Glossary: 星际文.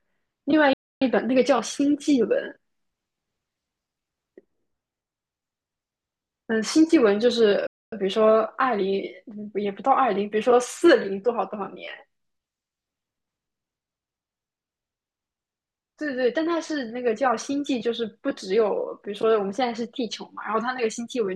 另外一本那个叫星际文，嗯，星际文就是比如说二零，嗯也不到二零，比如说四零多少多少年，对对，但它是那个叫星际，就是不只有比如说我们现在是地球嘛，然后它那个星际文